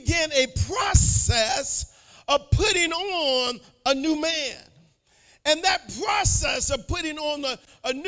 begin a process of putting on a new man. And that process of putting on a, a,